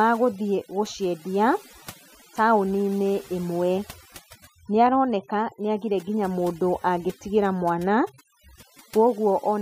ma gũthiĩ gũciendia taũni-nĩ ĩmwe. Nĩaroneka nĩagĩre nginya mũndũ angĩtigĩra mwana. Koguo ona